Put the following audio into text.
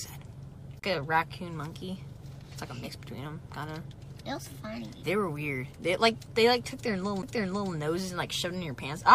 said. a raccoon monkey. It's like a mix between them, kind of. It was funny. They were weird. They like they like took their little noses and like shoved in your pants. I